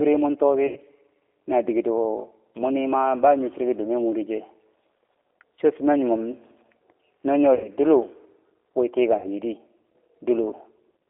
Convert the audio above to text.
mo tori na dikiro bani cheru more che cho fiye ma nyimon no nyori dilo wi tikangni ti dilo